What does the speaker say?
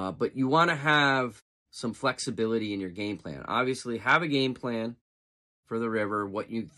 but you want to have some flexibility in your game plan. Obviously, have a game plan for the river, what you